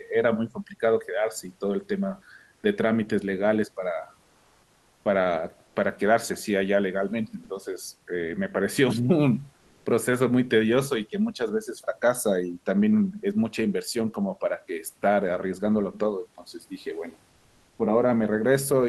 era muy complicado quedarse y todo el tema de trámites legales para, para, para quedarse, sí, allá legalmente. Entonces, eh, me pareció un proceso muy tedioso y que muchas veces fracasa y también es mucha inversión como para que estar arriesgándolo todo. Entonces dije, bueno. por ahora me regreso